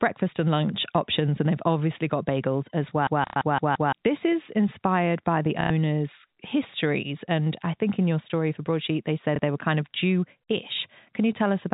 breakfast and lunch options, and they've obviously got bagels as well. this is inspired by the owner's histories. And I think in your story for Broadsheet, they said they were kind of Jew ish. Can you tell us